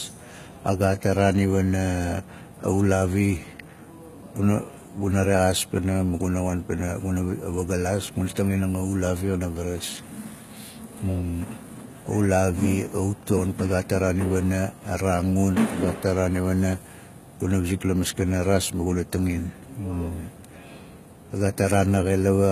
Ka gaat a raan i wana a ulauvi galaas guna tangin nanga a ulaavi xana varas a ulaavi a uton ka gaat a raan i wana a raangun ka gaat a raan i wana guna wizik la maskana raas ma guna tangin ka gaat a raan a xelawa